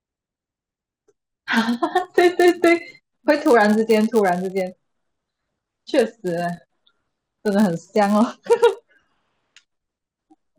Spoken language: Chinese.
对对对，会突然之间，突然之间，确实真的很香哦。